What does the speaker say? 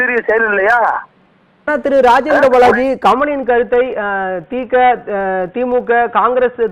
மீறிய செயல் இல்லையா திரு ராஜேந்திர பாலாஜி கமலின் கருத்தை திக திமுக காங்கிரஸ்